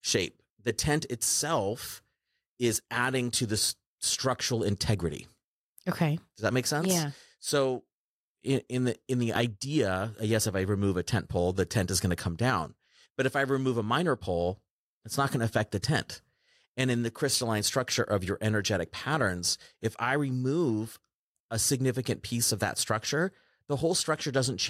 shape. The tent itself is adding to the s- structural integrity. Okay. Does that make sense? Yeah. So in, in the in the idea, yes, if I remove a tent pole, the tent is going to come down. But if I remove a minor pole, it's not going to affect the tent. And in the crystalline structure of your energetic patterns, if I remove a significant piece of that structure, the whole structure doesn't